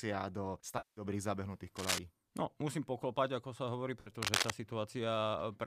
do starých dobrých zabehnutých kolají. No, musím poklopať, ako sa hovorí, pretože tá situácia